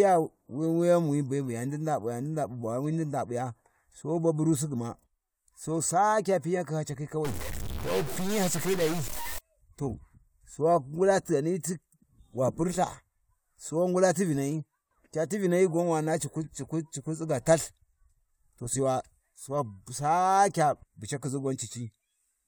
kiya wi wuyani be buya ndanda ɓa ya ndandaɓa, ba yi ndanbiya sai wa burusi gma, Sai wu sakya piyakhi haccakhi kawai ba wu pinyi haccakhi ɗahyi, to Sai wa ngula ghani ti-ti-ti-ti, wa bultha, Sai wa ngula ti Vinahyi, Ca ti Vinahyi gwan wana cikwi -- cicikwi tsiga talth, to Sai wa, Sai wa Sake bubackhi ʒi ghan cici,